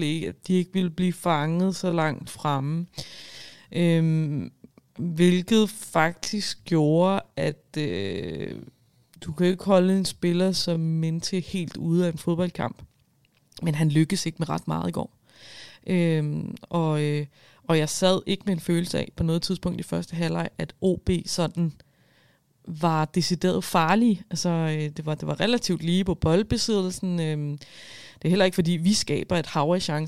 at de ikke ville blive fanget så langt fremme. Øh, hvilket faktisk gjorde, at øh, du kan ikke holde en spiller som til helt ude af en fodboldkamp. Men han lykkedes ikke med ret meget i går. Øhm, og, øh, og jeg sad ikke med en følelse af på noget tidspunkt i første halvleg, at OB sådan var decideret farlig. Altså, øh, det, var, det var relativt lige på boldbesiddelsen. Øhm, det er heller ikke, fordi vi skaber et hav af chancer,